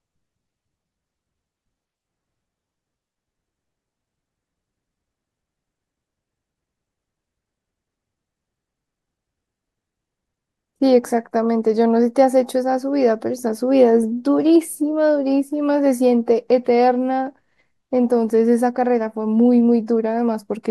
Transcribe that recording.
Sí, exactamente. Yo no sé si te has hecho esa subida, pero esa subida es durísima, durísima, se siente eterna. Entonces, esa carrera fue muy, muy dura, además, porque